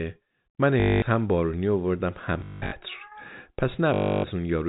من هم بارونی آوردم هم چتر پس نباید از اون یارو